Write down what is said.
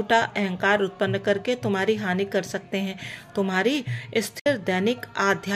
अहंकार उत्पन्न करके तुम्हारी हानि कर सकते हैं तुम्हारी स्थिर दैनिक